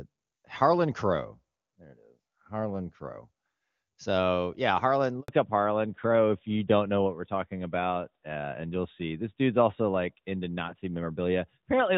Harlan Crow. There it is. Harlan Crow. So yeah, Harlan. Look up Harlan Crow if you don't know what we're talking about, uh, and you'll see this dude's also like into Nazi memorabilia. Apparently,